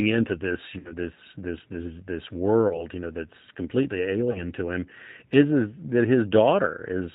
into this you this this this this world you know that's completely alien to him is is that his daughter is